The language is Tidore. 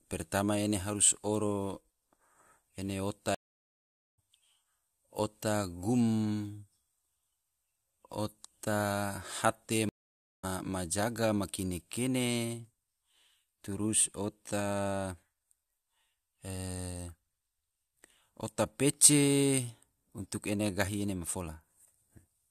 pertama ene harus oro, ene ota ota gum, ota hate ma jaga ma kene-kene, turus ota e pece, untuk ene gahi ene ma fola